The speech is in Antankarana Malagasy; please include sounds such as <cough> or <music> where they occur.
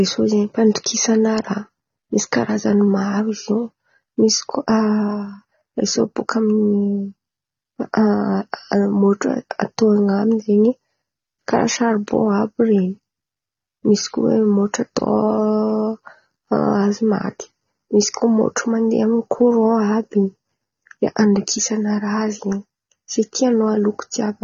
Resô zen̈y fandokisan̈a raha, misy karazan̈y maro izy io misy <hesitation> resô bôka amy ny <hesitation> ala- môtro e, atao aminany zen̈y karàha sarbòn àby ren̈y, misy kô môtro atao hazo maty, misy koa môtra mandeha amy koran àby in̈y, de andokisan̈a raha zen̈y, zey tian̈ao aloky jiàby